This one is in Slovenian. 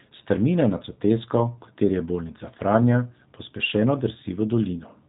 Strmina nad sotesko, v kateri je Bolnica Franja, pospešeno drsi v dolino.